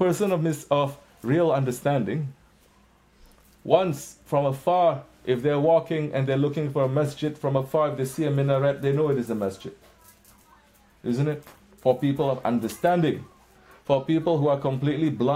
person of, mis- of real understanding. Once from afar, if they're walking and they're looking for a masjid from afar, if they see a minaret, they know it is a masjid. Isn't it? For people of understanding. For people who are completely blind